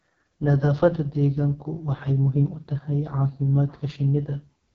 Nadaafadda deegaanku waxay muhiim u tahay caafimaadka shinnida.